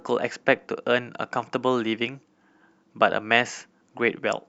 could expect to earn a comfortable living but a amass great wealth